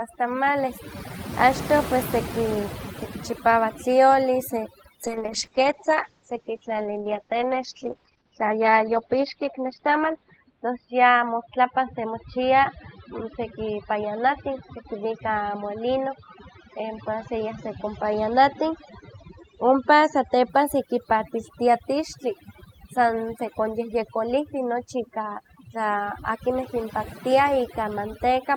tamales. Achtoh pues seki sekichipawa tlioli, senexketza, sekitlalialia tenextli, tla yayopixkin niktamal tos ya mostlapan semochia sekipayanatin, sekiwika molino, ompaseya sekonpayanatin. Ompa satepan sekipatiltia tixtli, sa sekonyehyekolihtih nochi ika tla akinmeh kinpaktia ika manteca,